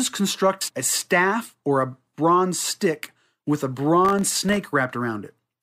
constructs a staff or a bronze stick with a bronze snake wrapped around it.